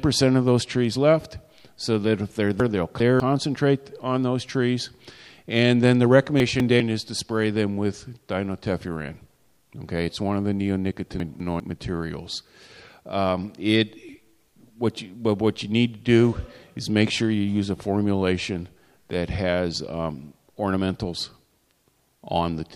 10% of those trees left so that if they're there, they'll concentrate on those trees. And then the recommendation is to spray them with dinotefuran. Okay, it's one of the neonicotinoid materials. Um, it, what you, but what you need to do is make sure you use a formulation that has um, ornamentals on the,